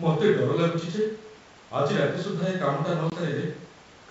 ମତେ ଡର ଲାଗୁଚି ଯେ ଆଜି ରାତି ସୁଦ୍ଧା ଏ କାମଟା ନସାରିଲେ,